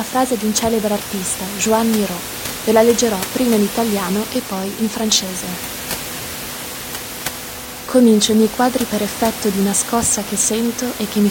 frase di un celebre artista, Joan Miró. Ve la leggerò prima in italiano e poi in francese. Comincio i miei quadri per effetto di una scossa che sento e che mi